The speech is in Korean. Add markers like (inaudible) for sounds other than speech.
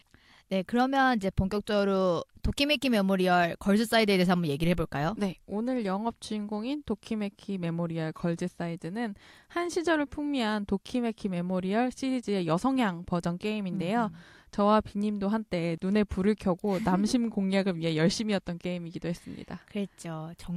네, 그러면 이제 본격적으로 도키메키 메모리얼 걸즈 사이드에 대해서 한번 얘기를 해볼까요? 네, 오늘 영업 주인공인 도키메키 메모리얼 걸즈 사이드는 한 시절을 풍미한 도키메키 메모리얼 시리즈의 여성향 버전 게임인데요. 음. 저와 비님도 한때 눈에 불을 켜고 남심 (laughs) 공략을 위해 열심히 했던 게임이기도 했습니다. 그랬죠.